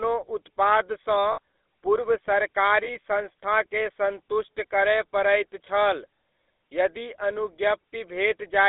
उत्पादसँ पूर्व सरकारी संस्थाकेँ संतुष्ट करय पड़ैत छल, यदि अनुज्ञप्ति भेट